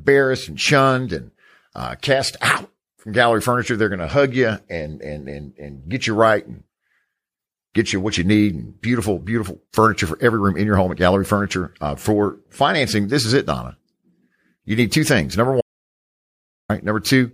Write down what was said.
embarrassed and shunned and uh, cast out from Gallery Furniture. They're going to hug you and and and and get you right and get you what you need. Beautiful, beautiful furniture for every room in your home at Gallery Furniture. Uh, for financing, this is it, Donna. You need two things. Number one, right. Number two,